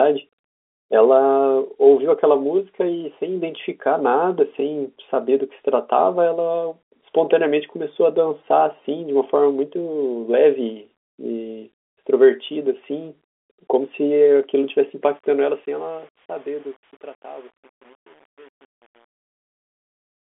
idade, ela ouviu aquela música e, sem identificar nada, sem saber do que se tratava, ela espontaneamente começou a dançar, assim, de uma forma muito leve e extrovertida, assim, como se aquilo estivesse impactando ela sem ela saber do que se tratava, assim. Foi muito divertido de ver, assim, essa situação.